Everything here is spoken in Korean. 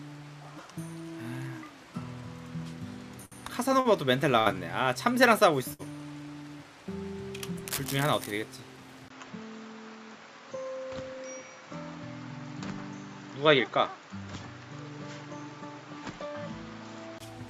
아, 카사노바도 멘탈 나갔네 아 참새랑 싸우고 있어 둘 중에 하나 어떻게 되겠지 누가 이길까